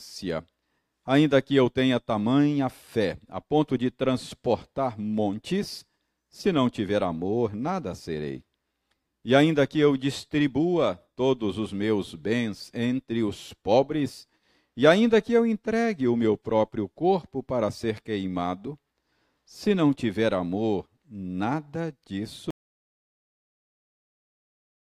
ainda que eu tenha tamanha fé a ponto de transportar montes, se não tiver amor, nada serei. E ainda que eu distribua todos os meus bens entre os pobres, e ainda que eu entregue o meu próprio corpo para ser queimado, se não tiver amor, nada disso